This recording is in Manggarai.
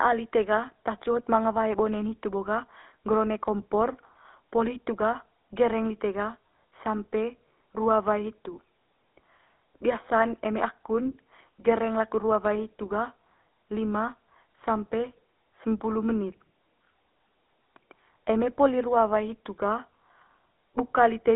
na'a lite gah tacu hot manga wae bone'n hitu bo gah ngger one kompor, poli hitu gah gereng lite gah sampe rua wae hitu. Biasa'n eme aku'n gereng laku rua wae hitu gah lima sampe sempulu menit. Eme poli rua wae hitu gah buka lite